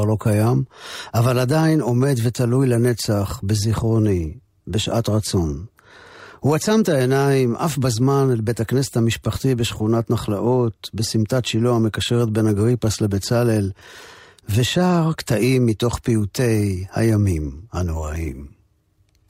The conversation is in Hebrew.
לא קיים, אבל עדיין עומד ותלוי לנצח בזיכרוני, בשעת רצון. הוא עצם את העיניים אף בזמן אל בית הכנסת המשפחתי בשכונת נחלאות, בסמטת שילה המקשרת בין אגריפס לבצלאל, ושר קטעים מתוך פיוטי הימים הנוראים.